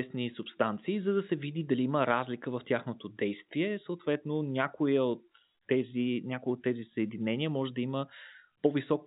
субстанции, за да се види дали има разлика в тяхното действие. Съответно, някоя от тези, някои от тези съединения може да има по-висок